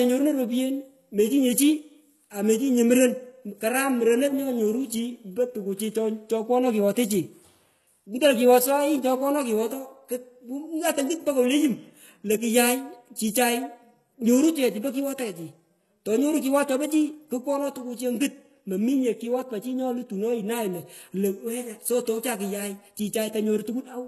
tenyoruno ropuyen imochinyinye chii amechinyi nye muron karam muronot nyonyoru chii mpo tukuchi chopkono kighotichi ngutonyi lo kiwostoi chopkono kighot ooh ng’aa tukul mpaka woi le yum lo kuyay chichay nyoru chechi ompo kighotechi tonyorunyi kighot chopochi kapkono tukuchi ongut mominye kighot pochi nyolutuno yinayi lo wechara sotot chai kuyay awo